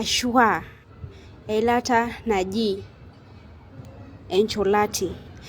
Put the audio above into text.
ashu aa eilata naji encholati,